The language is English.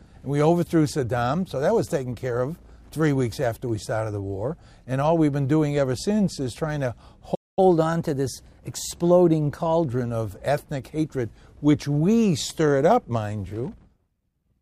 And we overthrew Saddam, so that was taken care of three weeks after we started the war. And all we've been doing ever since is trying to hold on to this exploding cauldron of ethnic hatred, which we stirred up, mind you.